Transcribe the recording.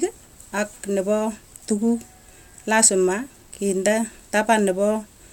ak nepo tukuk lazima kinde tapan nepo